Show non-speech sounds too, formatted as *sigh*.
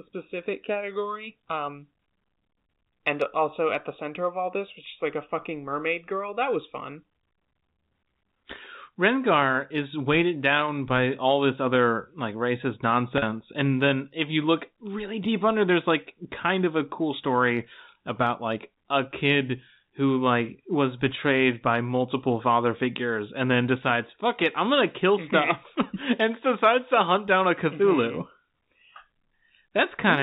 specific category? Um, and also at the center of all this which is like a fucking mermaid girl. That was fun. Rengar is weighted down by all this other like racist nonsense. And then if you look really deep under, there's like kind of a cool story about like a kid who like was betrayed by multiple father figures and then decides, fuck it, I'm gonna kill *laughs* stuff *laughs* and decides to hunt down a Cthulhu. Mm-hmm. That's kinda